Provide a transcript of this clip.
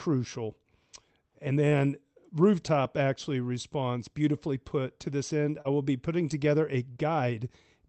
crucial. And then Rooftop actually responds beautifully put to this end. I will be putting together a guide